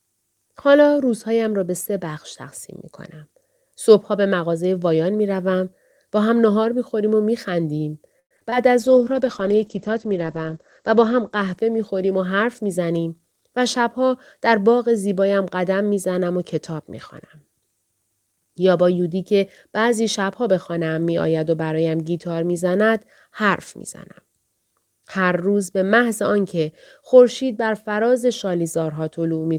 حالا روزهایم را به سه بخش تقسیم می کنم. صبحها به مغازه وایان می روم. با هم نهار می خوریم و می خندیم. بعد از ظهرها به خانه کیتات می روم و با هم قهوه می خوریم و حرف می زنیم. و شبها در باغ زیبایم قدم میزنم و کتاب میخوانم یا با یودی که بعضی شبها به می میآید و برایم گیتار زند، حرف میزنم هر روز به محض آنکه خورشید بر فراز شالیزارها طلوع می